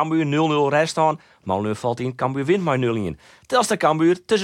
Cambuur 0-0 restaan. Mauleur valt in, Cambuur wint maar 0-1. Telstar Cambuur,